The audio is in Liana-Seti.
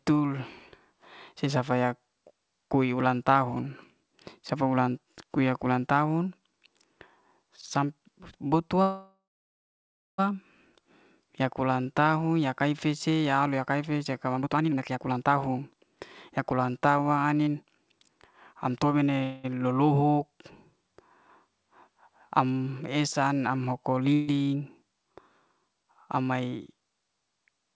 tul si'sa fayak kue ulan tahun safa ulan kue yak ulan tahun sam botua yak ulan tahun yakai'fe se yak kayam bout'to ai'nin yak ka'lak ulan tahun. yak ulan tahun ya ai'nin am tobo'ne lolohok am esa am o'ko lili am ma